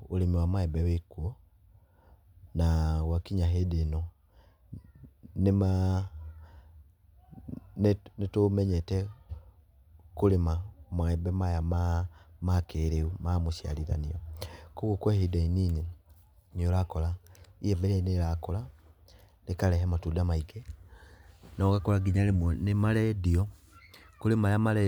ũrĩmi wa maembe wĩkuo, na gwakinya hĩndĩ ĩno, nĩma, nĩtũmenyete kũrĩma maembe maya ma ma kĩrĩu ma mũciarithanio. Kuoguo kwa ihinda inini nĩũrakora iyembe rĩrĩ nĩrĩrakũra, rĩkarehe matunda maingĩ na ũgakora kinya rĩmwe nĩmarendio, kũrĩ marĩa